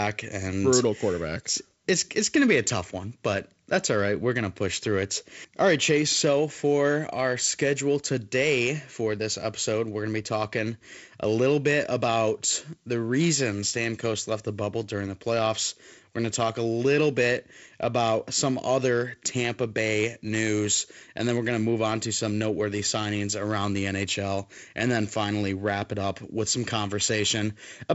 and brutal quarterback. It's it's, it's going to be a tough one, but that's all right. We're going to push through it. All right, Chase. So, for our schedule today for this episode, we're going to be talking a little bit about the reason Stamkos left the bubble during the playoffs. We're going to talk a little bit about some other Tampa Bay news, and then we're going to move on to some noteworthy signings around the NHL, and then finally wrap it up with some conversation